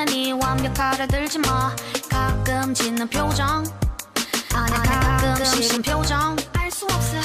않으니 완벽하려 들지 마 가끔 짓는 표정 아냐 가끔씩은 표정 알 수 없어